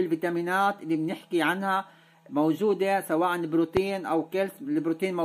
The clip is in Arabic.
الفيتامينات اللي بنحكي عنها موجودة سواء بروتين أو كالسيوم البروتين